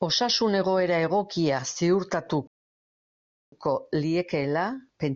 Osasun egoera egokia ziurtatuko liekeela